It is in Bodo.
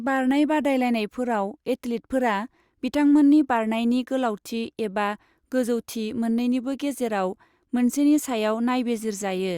बारनाय बादायलायनायफोराव एथलीटफोरा बिथांमोननि बारनायनि गोलावथि एबा गोजौथि मोननैनि गेजेराव मोनसेनि सायाव नायबिजिर जायो।